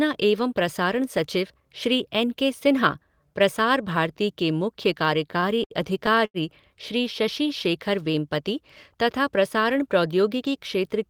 एंव प्रसारण सचिव श्री एन के सिन्हा, प्रसार भारती के मुख्य कार्यकारी अधिकारी श्री शशि शेखर वेमपति तथा प्रसारण प्रौद्योगिकी क्षेत्र